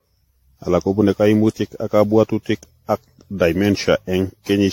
Alak kobuune kaimutic ab kabwatutik ak dementia eng' kenyisiek